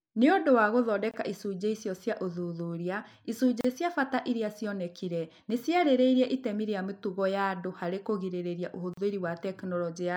Nĩ ũndũ wa gũthondeka icunjĩ icio cia ũthuthuria, icunjĩ cia bata iria cionekire n ciarĩrĩirie itemi rĩa mĩtugo ya andu harĩ kũgirĩrĩria ũhũthĩri wa Tekinoronjĩ ya